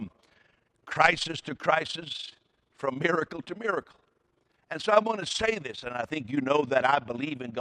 crisis to crisis, from miracle to miracle. And so I want to say this, and I think you know that I believe in